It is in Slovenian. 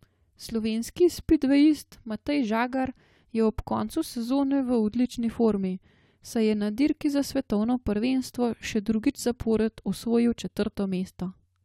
Slovenski spidvejist Matej Žagar je ob koncu sezone v odlični formi, saj je na dirki za svetovno prvenstvo še drugič zapored osvojil četrto mesto.